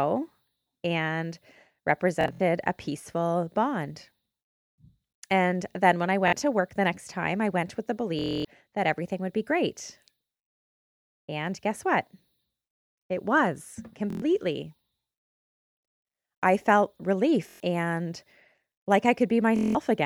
go and represented a peaceful bond. And then when I went to work the next time, I went with the belief that everything would be great. And guess what? It was completely. I felt relief and like I could be myself